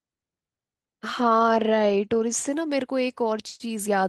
हाँ राइट और इससे ना मेरे को एक और चीज़ याद